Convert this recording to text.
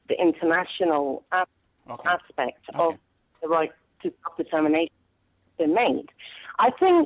the international okay. aspect okay. of the right to self-determination been made. I think